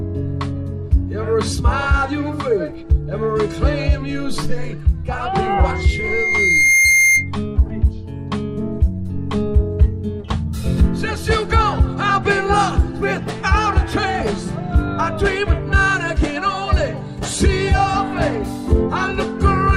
every smile you fake, every claim you stake, God be watching.